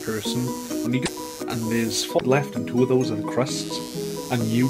person, when you and there's four left, and two of those are the crusts, and you